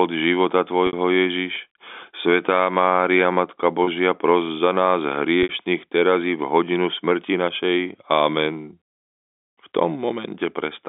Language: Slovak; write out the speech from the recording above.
života Tvojho Ježiš. Svetá Mária, Matka Božia, pros za nás hriešných teraz i v hodinu smrti našej. Amen. V tom momente prestalo